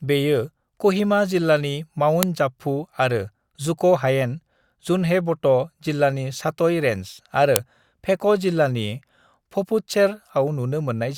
"बेयो क'हिमा जिल्लानि माउन्ट जापफु आरो जुक' हायेन, जुन्हेब'ट' जिल्लानि सात'ई रेन्ज आरो फेक जिल्लानि पफुत्सेर'आव नुनो मोन्नाय